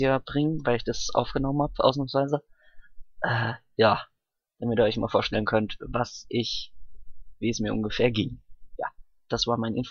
bringen, weil ich das aufgenommen habe, ausnahmsweise. Äh, ja, damit ihr euch mal vorstellen könnt, was ich, wie es mir ungefähr ging. Ja, das war mein